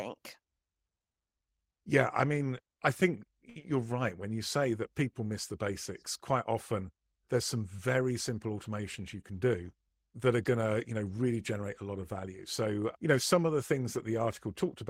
think? Yeah, I mean, I think you're right when you say that people miss the basics. Quite often, there's some very simple automations you can do that are going to, you know, really generate a lot of value. So, you know, some of the things that the article talked